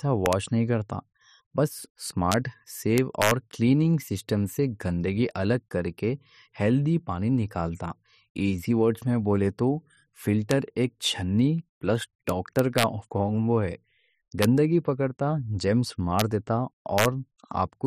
واش نہیں کرتا، بس سمارٹ، سیف اور کلیننگ سسٹم سے گندگی الگ کر کے ہیلدی پانی نکالتا ایزی ورڈ میں بولے تو فلٹر ایک چھننی پلس ڈاکٹر کا کومبو ہے، گندگی پکڑتا، جرنز مار دیتا اور آپ کو